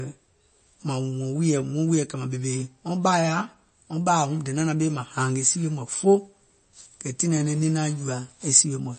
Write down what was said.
mȧŋ wùȧŋ wùìyèɛ, mùŋ wuɔŋ wùìyèɛ kɛ̀ mȧŋ ɓèmè wɔŋ ɓȧyȧa, wɔŋ ɓȧa wuŋ donaȧŋ nȧŋ ɓemè maŋ hȧȧngè siwè mɔ̀ɛ̀ fo, kɛ̀ tiŋ nàŋ nyɛnɛŋ ninaȧŋ jùȧ e siwè mɔ̀ɛ̀.